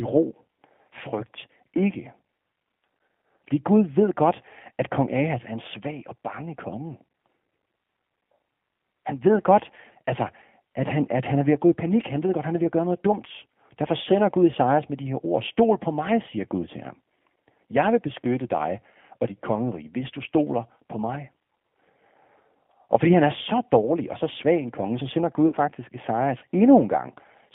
ro. Frygt ikke. Fordi Gud ved godt, at kong Ahas er en svag og bange konge. Han ved godt, altså, at han, at han er ved at gå i panik. Han ved godt, at han er ved at gøre noget dumt. Derfor sender Gud Esajas med de her ord. Stol på mig, siger Gud til ham. Jeg vil beskytte dig og dit kongerige, hvis du stoler på mig. Og fordi han er så dårlig og så svag en konge, så sender Gud faktisk Esajas endnu en gang,